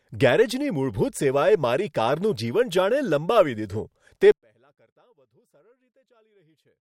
ગેરેજની મૂળભૂત સેવાએ મારી કારનું જીવન જાણે લંબાવી દીધું, તે